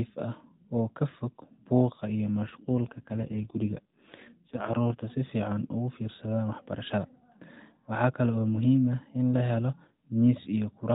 ah, oo ka fog buuqa iyo mashquulka kale ee guriga, si carruurtu si fiican ugu fiirsadaan waxbarashada. Waxaa kaloo muhiim ah in la helo miis iyo kuraas